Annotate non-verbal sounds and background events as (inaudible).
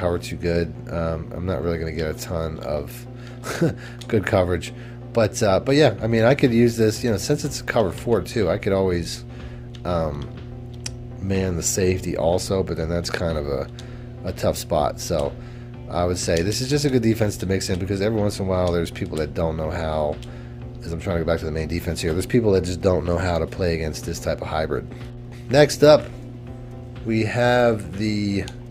cover too good. Um, I'm not really going to get a ton of (laughs) good coverage. But uh, but yeah, I mean, I could use this, you know, since it's a cover four too, I could always um, man the safety also, but then that's kind of a, a tough spot. So I would say. This is just a good defense to mix in because every once in a while there's people that don't know how, as I'm trying to go back to the main defense here, there's people that just don't know how to play against this type of hybrid. Next up, we have the,